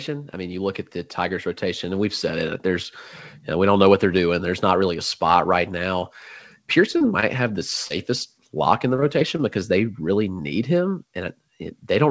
I mean, you look at the Tigers rotation, and we've said it. There's, you know, we don't know what they're doing. There's not really a spot right now. Pearson might have the safest lock in the rotation because they really need him, and it, it, they don't